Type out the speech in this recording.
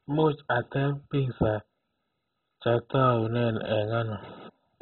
Muuch atep pisaa chataune eng ano